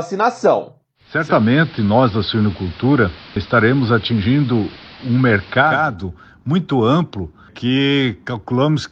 vacinação. Certamente nós da suinocultura estaremos atingindo um mercado muito amplo que calculamos